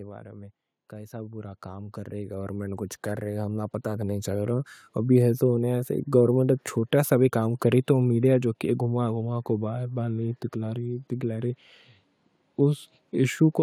بارے میں کائیں کوں بُرا کام کر رہے، گورنمنٹ کیا کر رہی، ہمنا پتا نہیں چل رہا۔ ابھی ایسا ہے، گورنمنٹ کا تو میڈیا جو گھوما گھوما کے دکھلا رہی، دکھلا رہی۔ اس ایشو کو